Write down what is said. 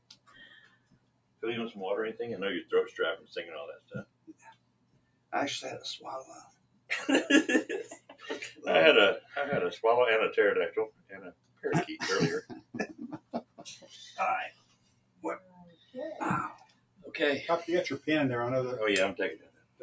Phil, you want some water or anything? I know your throat's dry from singing all that stuff. I actually had a swallow. I had a I had a swallow and a pterodactyl and a parakeet earlier. Alright. What? Okay. Huck, you got your pen there. I know that Oh yeah, I'm taking that.